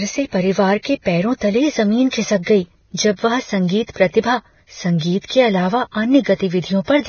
से परिवार के पैरों तले ज़मीन ख़िसक गई जब वह संगीत प्रतिभा संगीत के अलावा अन्य गतिविधियों पर